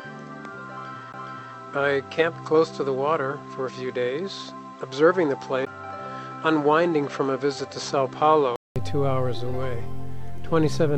I camped close to the water for a few days, observing the place unwinding from a visit to Sao Paulo, only two hours away. 27